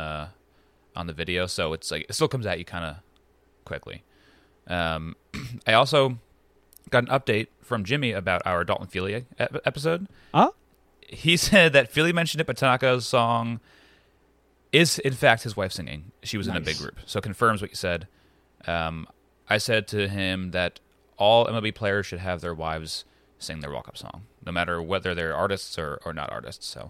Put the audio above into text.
uh, on the video. So it's like it still comes at you kind of quickly. Um, I also got an update from Jimmy about our Dalton Feely ep- episode. Huh? Ah. He said that Philly mentioned it, but Tanaka's song is in fact his wife singing. She was nice. in a big group, so confirms what you said. Um, I said to him that all MLB players should have their wives sing their walk-up song, no matter whether they're artists or, or not artists. So